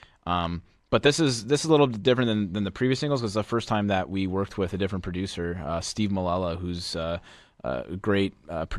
Um, but this is this is a little different than, than the previous singles because the first time that we worked with a different producer, uh, Steve Molella, who's uh, uh, great uh,